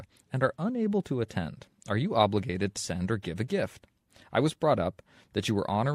and are unable to attend, are you obligated to send or give a gift? I was brought up that you were honoring